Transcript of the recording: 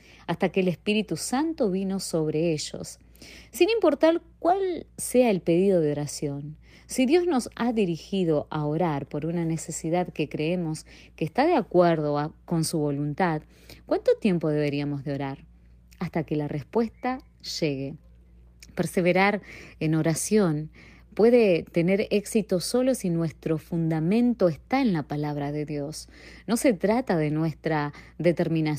hasta que el Espíritu Santo vino sobre ellos? Sin importar cuál sea el pedido de oración, si Dios nos ha dirigido a orar por una necesidad que creemos que está de acuerdo con su voluntad, ¿cuánto tiempo deberíamos de orar? Hasta que la respuesta llegue. Perseverar en oración puede tener éxito solo si nuestro fundamento está en la palabra de Dios. No se trata de nuestra determinación